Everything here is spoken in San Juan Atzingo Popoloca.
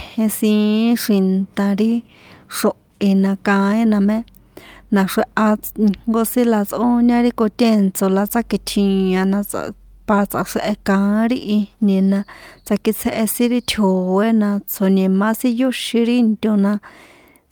siín xrinta ri xrohi na kaín na mé naxreha ijnko sin la tsꞌóña ri kotèntso̱ la tsákitjia̱n na tsa pa tsꞌaxrjehe kaín ri ijna̱ na tsakitsjehe sin ri tjo̱é na tsjo̱ni̱má sin yóxin ri into na